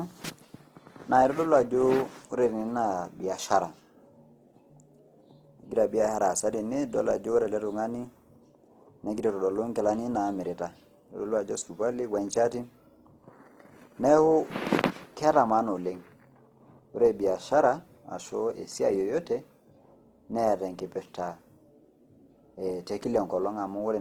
naa kitodolu ajo ore ene naa biashara egira biashara aasa teneweji, egira aitodolu inkilani naa mirta itodolu ajo esirikuali wechati neeku keeta maana oleng' ore biashara ashu esiai yeyote naa tenkipirta tekila enkolong amu ore